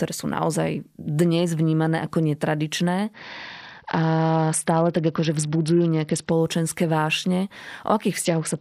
ktoré sú naozaj dnes vnímané ako netradičné a stále tak akože vzbudzujú nejaké spoločenské vášne. O akých vzťahoch sa